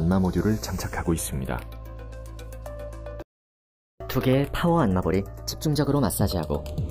안마 모듈을 장착하고 있습니다. 두 개의 파워 안마볼이 집중적으로 마사지하고